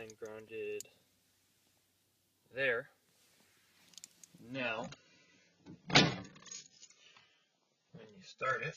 grounded there. Now, when you start it,